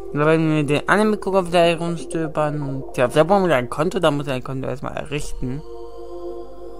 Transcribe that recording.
Da werden wir den Anime gucken, auf der herumstöbern und ja, vielleicht brauchen wir ein Konto, da muss ich ein Konto erstmal errichten.